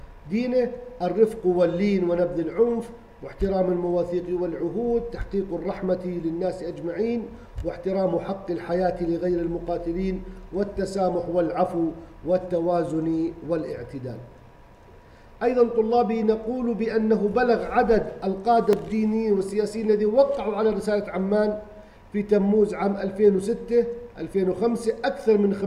دينه الرفق واللين ونبذ العنف واحترام المواثيق والعهود تحقيق الرحمة للناس أجمعين واحترام حق الحياة لغير المقاتلين والتسامح والعفو والتوازن والاعتدال أيضا طلابي نقول بأنه بلغ عدد القادة الدينيين والسياسيين الذين وقعوا على رسالة عمان في تموز عام 2006 2005 أكثر من